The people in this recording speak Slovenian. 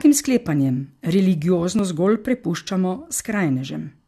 takim sklepanjem religiozno zgolj prepuščamo skrajnežem.